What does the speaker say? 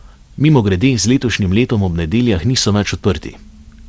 Mimogrede, z letošnjim letom ob nedeljah niso več odprti.